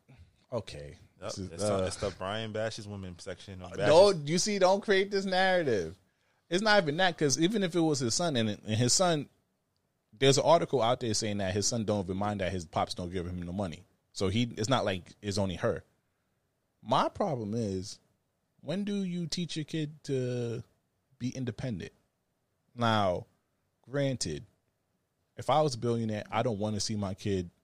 okay. Yep. Is, it's, uh, the, it's, the, Brian Bash's women section. Uh, don't you see? Don't create this narrative. It's not even that because even if it was his son and, and his son, there's an article out there saying that his son don't even mind that his pops don't give him the money. So he, it's not like it's only her. My problem is, when do you teach your kid to be independent? Now, granted, if I was a billionaire, I don't want to see my kid,